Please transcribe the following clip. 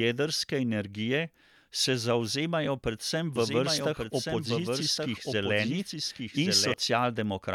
jedrske energije se zavzemajo predvsem v vrstah opozicijskih zelenih in social demokratov.